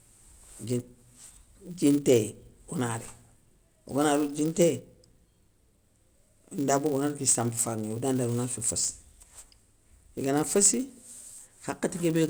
guét, djin ntéyé, ona réy, ogana ro djin ntéyé, inda bogou ona dagui sampa fanŋé, o danda ri, ona fi féssi, igana féssi, hakhati kébé